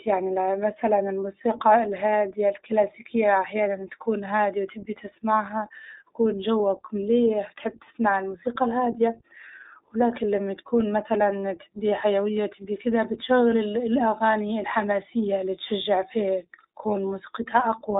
يعني ل- مسلاً الموسيقى الهادية الكلاسيكية هي تكون هادية وتبي تسمعها تكون جوك بليه وتحب تسمعها الموسيقى الهادية، ولكن لما تكون متلاً تبي حيوية تبي كدة بتشغل ال- الأغاني الحماسية اللي تشجع فيك تكون موسيقتها أقوى